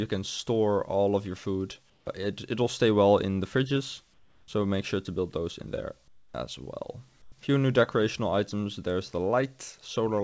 can store all of your food. It, it'll stay well in the fridges, so make sure to build those in there as well. Few new decorational items. There's the light, solar